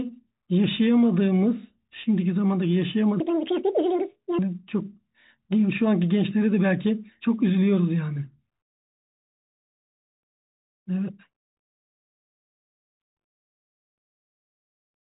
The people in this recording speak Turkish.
yaşayamadığımız, şimdiki zamandaki yaşayamadıklarımızı kıyaslayıp üzülüyoruz. Yani çok şu anki gençlere de belki çok üzülüyoruz yani. Evet.